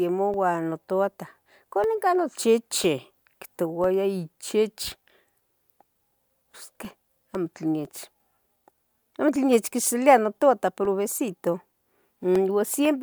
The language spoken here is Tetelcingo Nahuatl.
quitemouah nototah ¿cuali cah no chichi? octouaya ichichih posqueh amo tlen nits, amo tlenitzquisilia nototah probecito, uan n siempre